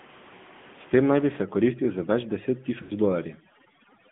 S tem naj bi se okoristil z več deset tisoč dolarji.